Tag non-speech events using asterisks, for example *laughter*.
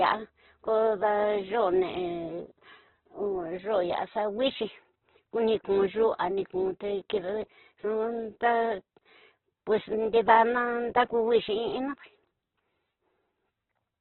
yasa, koda yoo nere, yoo yara xa wixi, ni kun yusa, ni kun *hesitation* nxu ndidana nda ku wixi inina.